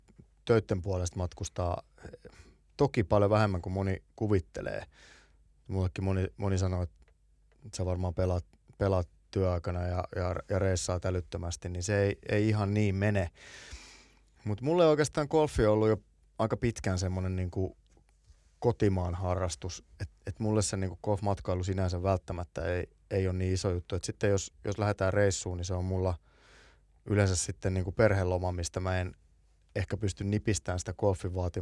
töiden puolesta matkustaa toki paljon vähemmän kuin moni kuvittelee. Mullekin moni, moni sanoo, että sä varmaan pelaat, pelaat työaikana ja, ja, ja reissaat älyttömästi, niin se ei, ei ihan niin mene. Mutta mulle oikeastaan golfi on ollut jo aika pitkään semmoinen niin kotimaan harrastus. Että et mulle se niin golfmatkailu sinänsä välttämättä ei, ei ole niin iso juttu. Et sitten jos, jos lähdetään reissuun, niin se on mulla yleensä sitten niin perheloma, mistä mä en ehkä pysty nipistämään sitä golfin vaatimaa